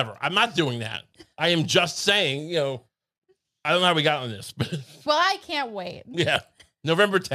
I'm not doing that. I am just saying, you know, I don't know how we got on this, but Well, I can't wait. yeah, November